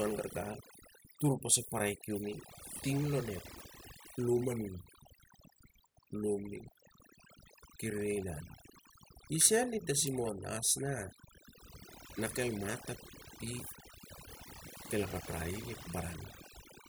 suan gargar itur pas ep parai kiom i ting lon ep lom anun. Lo'm ning, ki rere inan, i sen i tasimon, as na el mat, kel apatrai i onep baran ning.